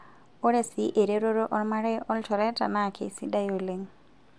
Ore sii eretoto olmarei olchoreta naa keisidai oleng'.